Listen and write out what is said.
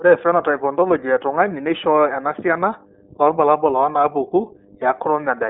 Ore ephenotype ontology etung'ani neishooyo enasiana oorbulabul onaapuku eAcromegaly.